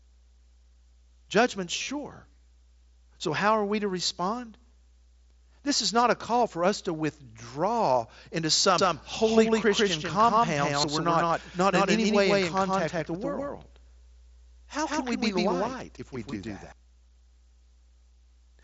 Judgment's sure. So, how are we to respond? This is not a call for us to withdraw into some holy Christian compound so we're not, not in any way in contact with the world. How can we be light if we do that?